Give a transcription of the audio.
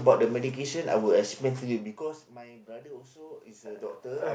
about the medication I will explain to you because my brother also is a doctor I